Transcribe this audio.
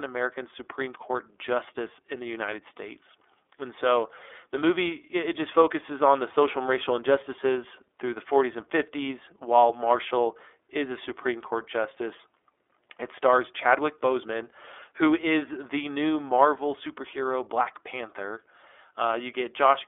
American Supreme Court justice in the United States. And so the movie it just focuses on the social and racial injustices through the 40s and 50s while Marshall is a Supreme Court justice. It stars Chadwick Boseman, who is the new Marvel superhero Black Panther. Uh, you get Josh